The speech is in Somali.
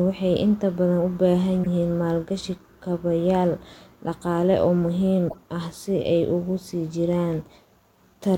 waxay inta badan u baahan yihiin maalgashi kaabayaal dhaqaale oo muhiim ah si ay ugu sii jiraan